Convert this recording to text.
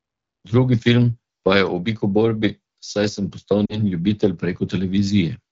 Drugi film pa je o bikoborbi, saj sem postal ljubitelj preko televizije.